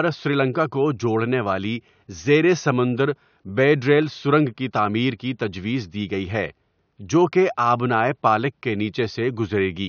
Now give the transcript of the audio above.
سری لنکا کو جوڑنے والی زیر سمندر بیڈ ریل سرنگ کی تعمیر کی تجویز دی گئی ہے، جو کہ آبنائے پالک کے نیچے سے گزرے گی۔